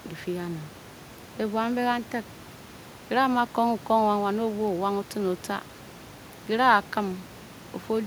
ki-fii kamong bot buan mbe kantig kireng a-mmuu. a-kong o-kong wan, wan, o- wa, owang o-tcin otca. ki ra a-kim o-fii